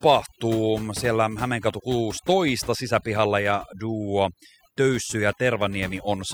tapahtuu siellä Hämeenkatu 16 sisäpihalla ja duo Töyssy ja Tervaniemi on